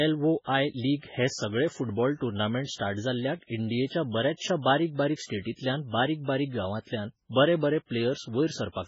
वो I. League हे सगळे फुटबॉल टुर्नामेंट स्टार्ट जाल्ल्याक इंडियेच्या बऱ्याचशा बारीक बारीक स्टेटींतल्यान, बारीक बारीक गावांतल्यान, बरे बरे प्लेयर्स वयर सरपाक